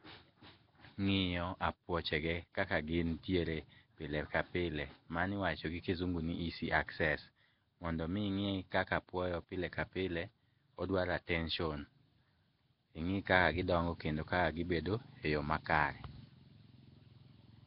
ng'iyo apuoche ge kaka gintiere pile ka pile, mano iwacho gi kizungu ni easy access. Mondo mi ing'i kaka apuoyo pile ka pile odwaro attention. Ing'i ka gidongo kendo ka gibedo e yo makare.